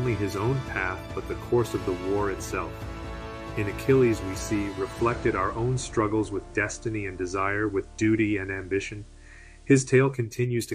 only his own path but the course of the war itself. In Achilles, we see reflected our own struggles with destiny and desire, with duty and ambition. His tale continues to